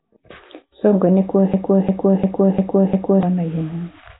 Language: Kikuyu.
Songwe nĩ kũhenyaga rwa na ihenya.